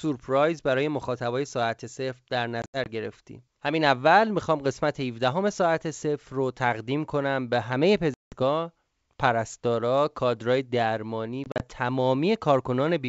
سورپرایز برای مخاطبای ساعت صفر در نظر گرفتیم همین اول میخوام قسمت 17 همه ساعت صفر رو تقدیم کنم به همه پزشکا، پرستارا، کادرای درمانی و تمامی کارکنان